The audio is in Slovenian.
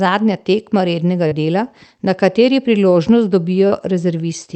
zadnja tekma rednega dela, na kateri priložnost dobijo rezervisti.